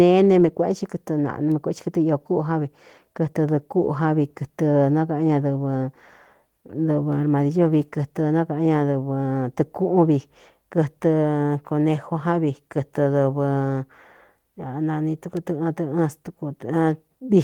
neé ne mii kuēꞌetsi kɨtɨ naꞌnu mi kuēetsi kɨɨ iō kúꞌu já vi kɨtɨ dɨ̄ꞌɨkúꞌu á vi kɨtɨ nákaꞌan ñadɨvɨ dɨvɨ armadiio vi kɨtɨ nákaꞌan ñaɨvɨ tɨ̄ꞌɨkúꞌún vi kɨtɨ ko nejo á vi kɨtɨ dɨvɨ ñꞌ nani tukutɨꞌɨn ɨꞌɨn stúku